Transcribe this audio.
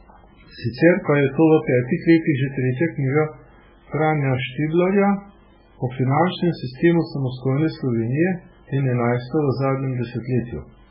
Sicer pa je to v petih letih že tretja knjiga Franja Štiblarja o finančnem sistemu samostojne Slovenije in enajsta v zadnjem desetletju.